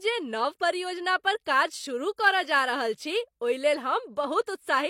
जे नव परियोजना पर काज शुरू करय जा रहल छी ओहि लेल हम बहुत उत्साहित